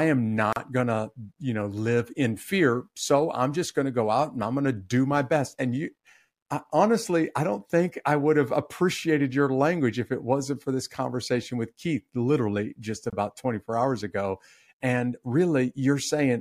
am not going to, you know, live in fear. So I'm just going to go out and I'm going to do my best. And you, I, honestly, I don't think I would have appreciated your language if it wasn't for this conversation with Keith, literally just about 24 hours ago. And really, you're saying